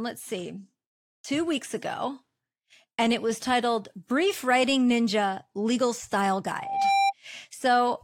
let's see, two weeks ago. And it was titled Brief Writing Ninja Legal Style Guide. So